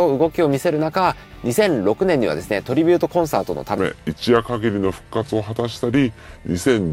ど動きを見せる中2006年にはですねトリビュートコンサートのため一夜限りの復活を果たしたり2010